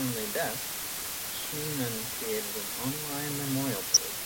death, Schneeman created an online memorial page